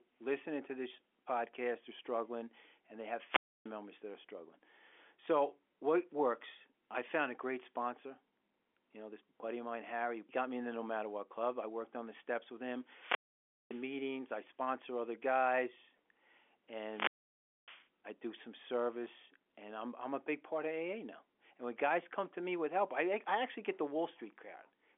listening to this podcast are struggling and they have members that are struggling. So, what works? I found a great sponsor you know, this buddy of mine, Harry, got me in the No Matter What Club. I worked on the steps with him. meetings. I sponsor other guys, I do some service. And I'm I'm a big part of AA now. And when guys come to me with help, I I actually get the Wall Street crowd.